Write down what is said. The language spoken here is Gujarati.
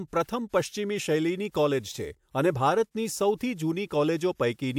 પ્રથમ પશ્ચિમી શૈલીની કોલેજ છે અને ભારતની સૌથી જૂની કોલેજો પૈકીની